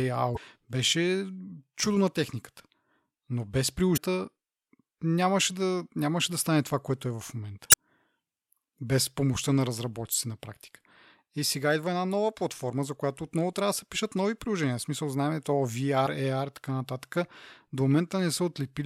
АО, беше чудо на техниката. Но без приложенията нямаше да, нямаше да стане това, което е в момента. Без помощта на разработчици на практика. И сега идва една нова платформа, за която отново трябва да се пишат нови приложения. В смисъл, знаем, то VR, AR, така нататък. До момента не са отлепили,